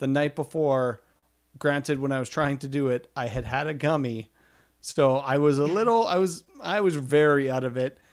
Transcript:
the night before. Granted, when I was trying to do it, I had had a gummy, so I was a little, I was, I was very out of it,